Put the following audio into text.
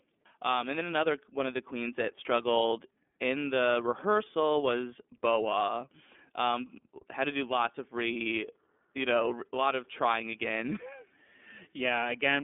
Um, and then another one of the queens that struggled in the rehearsal was Boa. Um, had to do lots of re, you know, a lot of trying again. yeah, again,